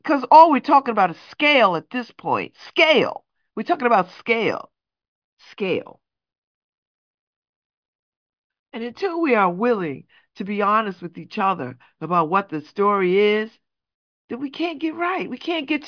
cause all we're talking about is scale at this point. Scale. We're talking about scale. Scale. And until we are willing to be honest with each other about what the story is, then we can't get right. We can't get